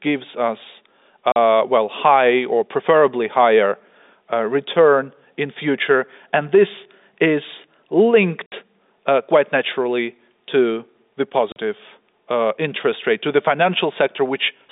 gives us, uh, well, high or preferably higher uh, return in future. And this is linked uh, quite naturally to the positive uh, interest rate, to the financial sector, which